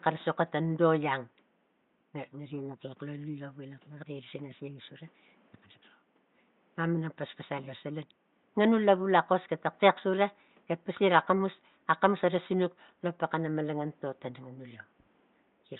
xara soxo tang do iang ga tari elaxlax lo lui lavu elax lax riga lisini asiaki sura e xara ro man aman paspasal lo salan ga lavu laxos ga taxtex sur aga pisi ra axamus axamus cara sinuk lo paxana malangan tara nganu lavu giro